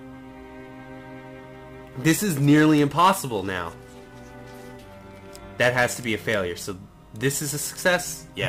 This is nearly impossible now. That has to be a failure. So this is a success? Yeah.